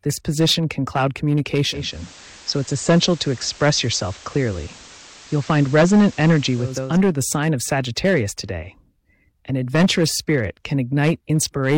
This position can cloud communication, so it's essential to express yourself clearly. You'll find resonant energy with those under the sign of Sagittarius today. An adventurous spirit can ignite inspiration